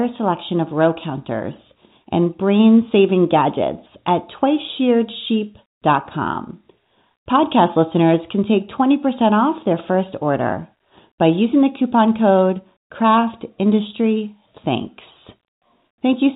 selection of row counters and brain saving gadgets at twiceshearedsheep.com. Podcast listeners can take 20% off their first order by using the coupon code craft industry thanks. Thank you